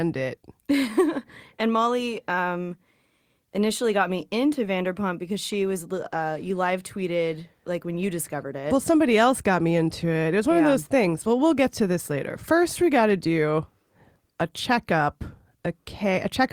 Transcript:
it. and Molly, um, initially got me into Vanderpump because she was uh, you live tweeted like when you discovered it. Well, somebody else got me into it. It was one yeah. of those things. Well, we'll get to this later. First, we got to do a checkup, a K, a checkup